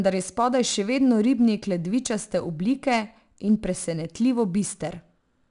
je spodaj še vedno ribnik ledvičaste oblike in presenetljivo bister.